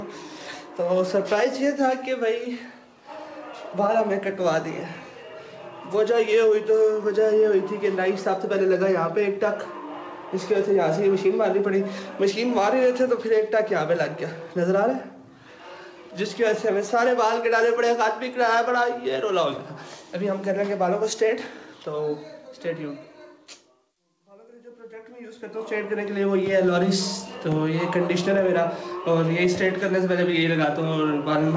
तो सरप्राइज़ ये था कि भाई बाल हमें कटवा दिए वजह ये हुई तो वजह ये हुई थी कि नाइफ सबसे से पहले लगा यहाँ पे एक टक इसकी वजह से यहाँ से मशीन मारनी पड़ी मशीन मार ही रहे थे तो फिर एक टक यहाँ पे लग गया नज़र आ रहा है जिसकी वजह से हमें सारे बाल कटाने पड़े हाथ भी कटाया पड़ा ये रोला हो गया अभी हम कर हैं बालों को स्ट्रेट तो स्ट्रेट यू बालों के जो प्रोडक्ट में यूज़ करता हूँ स्ट्रेट करने के लिए वो ये है लॉरिस तो ये कंडीशनर है मेरा और ये स्ट्रेट करने से पहले भी यही लगाता हूँ और बाल